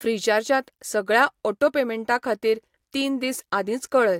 फ्रिचार्जात सगळ्या ऑटो पेमेंटां खातीर तीन दीस आदींच कळय.